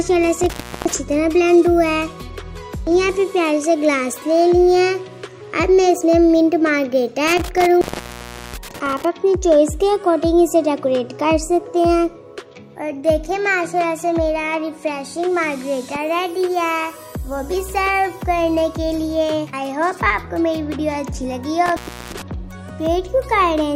माशाल्लाह से अच्छी तरह ब्लेंड हुआ है यहाँ पे प्यारे से ग्लास ले लिए अब मैं इसमें मिंट मार्गेटा अपनी चॉइस के अकॉर्डिंग इसे डेकोरेट कर सकते हैं और देखें माशाल्लाह से मेरा रिफ्रेशिंग मार्गरेटा रेडी है वो भी सर्व करने के लिए आई होप आपको मेरी वीडियो अच्छी लगी पेट क्यों कर रहे हैं